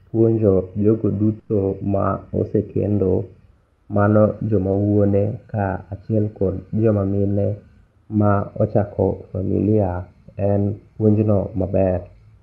puonjo jogo duto ma osekendo ,mano joma wuone ka achiel kod jomamine ma ochako familia en puonjno maber,